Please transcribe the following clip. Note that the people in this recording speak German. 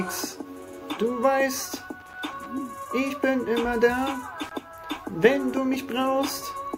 nichts. Du weißt, ich bin immer da, wenn du mich brauchst.